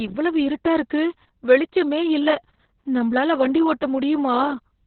இவ்வளவு இருட்டா இருக்கு வெளிச்சமே இல்ல நம்மளால வண்டி ஓட்ட முடியுமா!